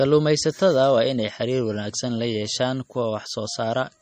Kalluumeysatada waa in ay xiriir wanaagsan la yeeshaan kuwa wax soo saara